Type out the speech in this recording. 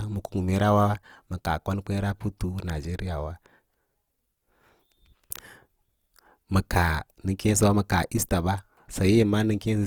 ma kung mee ra wa ma kaa kon kwêêra putu mee nigeria wa ma kaaa nəsə keẽ wa ma kaa esta ɓa saye ya maa nən keẽ sə